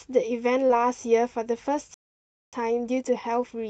the event last year for the first time due to health